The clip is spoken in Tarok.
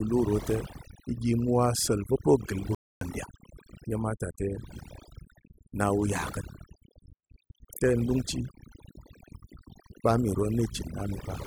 là uro te i ga mmwo asa̱l va pa̱ o gəl ɓu ka̱ nlyang iya̱m a ta te, na u ya ka̱t. Te n ɗungchi ûkpa mi uro na ichən na mi pa